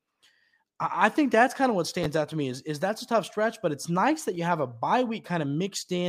I think that's kind of what stands out to me is, is that's a tough stretch, but it's nice that you have a bye week kind of mixed in